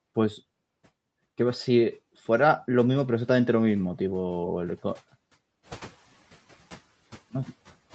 Pues, ¿qué pasa si fuera lo mismo, pero exactamente lo mismo? Tipo, el co- no-